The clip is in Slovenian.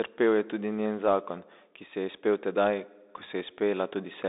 Trpel je tudi njen zakon, ki se je izpel tedaj, ko se je izpela tudi